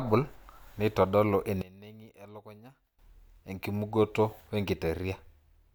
neitodolu, enenengi elukunya, ekimugoto wenkiteria.